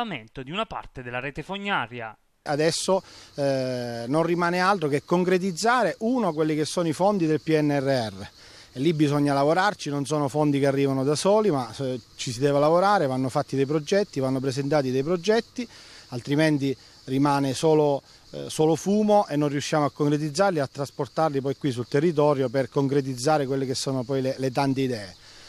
sollevamento di una parte della rete fognaria adesso eh, non rimane altro che concretizzare uno quelli che sono i fondi del PNRR. E lì bisogna lavorarci, non sono fondi che arrivano da soli, ma eh, ci si deve lavorare, vanno fatti dei progetti, vanno presentati dei progetti, altrimenti rimane solo, eh, solo fumo e non riusciamo a concretizzarli, a trasportarli poi qui sul territorio per concretizzare quelle che sono poi le, le tante idee.